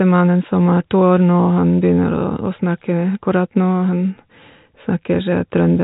minstemannen, som er to år nå, han begynner å å snakke akkurat nå, han snakker trønder.